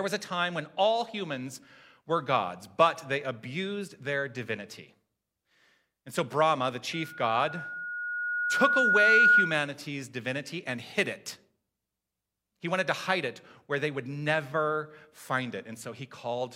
was a time when all humans were gods, but they abused their divinity. And so Brahma, the chief god, took away humanity's divinity and hid it. He wanted to hide it where they would never find it. And so he called